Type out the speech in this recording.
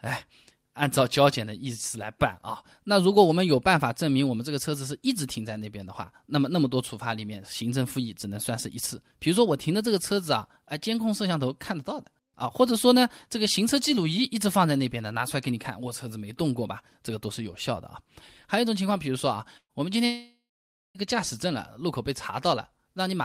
哎，按照交警的意思来办啊。那如果我们有办法证明我们这个车子是一直停在那边的话，那么那么多处罚里面，行政复议只能算是一次。比如说我停的这个车子啊，哎，监控摄像头看得到的。啊，或者说呢，这个行车记录仪一直放在那边的，拿出来给你看，我车子没动过吧？这个都是有效的啊。还有一种情况，比如说啊，我们今天个驾驶证了，路口被查到了。让你马